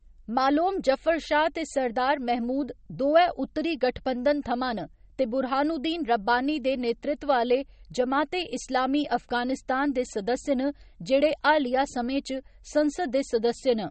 मालोम जफर शाह ते सरदार महमूद दोऐ उत्तरी गठबंधन थमां न ते बुरहानुद्दीन रब्बानी दे नेतृत्व आह्‌‌‌ले जमात ए इस्लामी अफगानिस्तान दे सदस्य न जेह्‌‌ड़े हालिया समें च संसद दे सदस्य न।